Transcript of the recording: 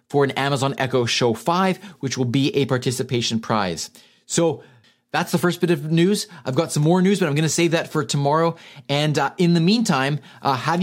for an Amazon Echo Show 5, which will be a participation prize. So that's the first bit of news. I've got some more news, but I'm going to save that for tomorrow. And uh, in the meantime, uh,